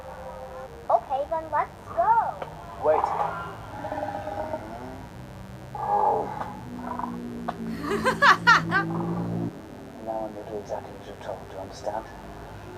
-hmm. Okay, then let's understand?